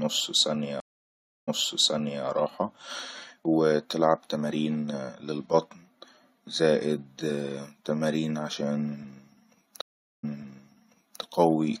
نص سنية راحة وتلعب تمارين للبطن زائد تمارين عشان تقوي